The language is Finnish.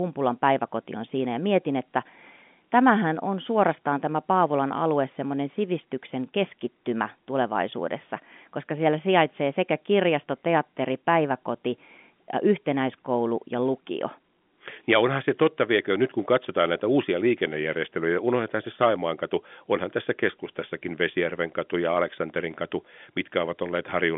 Humpulan päiväkoti on siinä ja mietin, että tämähän on suorastaan tämä Paavolan alue semmoinen sivistyksen keskittymä tulevaisuudessa, koska siellä sijaitsee sekä kirjasto, teatteri, päiväkoti, yhtenäiskoulu ja lukio – ja onhan se totta viekö, nyt kun katsotaan näitä uusia liikennejärjestelyjä, unohdetaan se Saimaan katu, onhan tässä keskustassakin Vesijärven katu ja Aleksanterin katu, mitkä ovat olleet Harjun